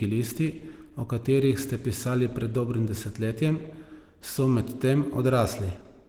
nihilisti, o katerih ste pisali pred dobrim desetletjem, so medtem odrasli.